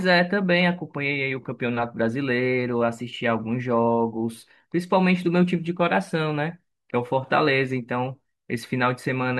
é, também acompanhei aí o Campeonato Brasileiro, assisti alguns jogos, principalmente do meu time de coração, né? Que é o Fortaleza. Então, esse final de semana